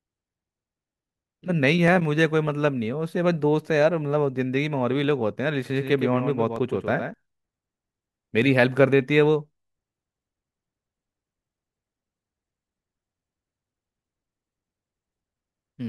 तो नहीं यार मुझे कोई मतलब नहीं है उससे बस दोस्त है यार मतलब जिंदगी में और भी लोग होते हैं रिलेशनशिप के बियॉन्ड भी बहुत कुछ होता है मेरी हेल्प कर देती है वो